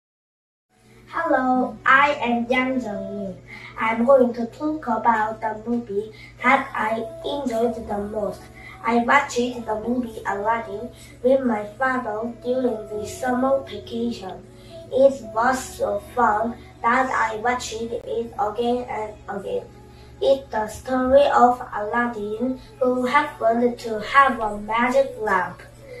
Hello, I am Yang Jeongmin. I'm going to talk about the movie that I enjoyed the most. I watched the movie Aladdin with my father during the summer vacation. It was so fun that I watched it again and again. It's the story of Aladdin who happened to have a magic lamp.